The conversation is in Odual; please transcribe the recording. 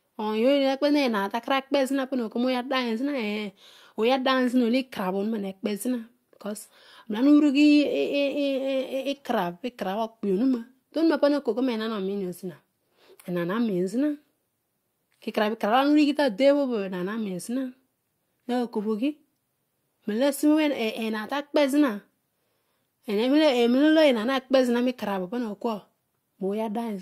Onyooyi o pezo evaan takar rakpe zina para oghol ooy adaar zina ooy olo adar zina oolo ikerabh oruna me kpe zina because iblaana urugh ikarab pi ikarab okpe oruna toruna pana nakool kua nehaan oninio zina ehaa a nizaa, kikarab kikarab olo ena udighi te obhobho ehaana raw zina kikaab, karab olo ana udighi tade obhrobho enan na min zina makobhigi nolo bho nikarad oblo para ooy adai